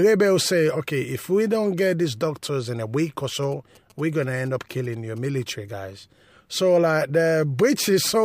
rebels say, okay, if we don't get these doctors in a week or so, we're going to end up killing your military guys. So, like, the British